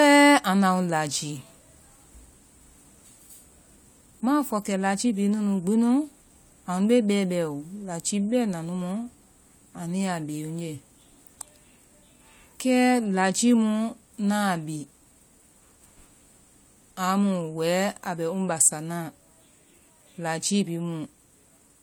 a nu yɛ ŋ lajii, ŋma a fɔ kɛ lajii bhii nu nu gbi nu anu bɛɛbɛɛ oo, lajii bɛna mu nu an ya bee ŋye, kɛɛ lajii mu ŋ a bi amu wɛɛ a bɛ ŋ basa naa, lajii bhii mu